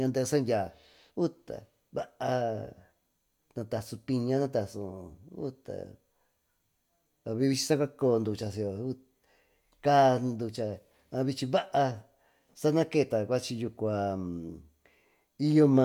Ñadehe sandyia uta baá nata su piña natasu utale bichi saa cuacoo ducha siyyo saa bichi baa cuana keta cuachi yucua y yo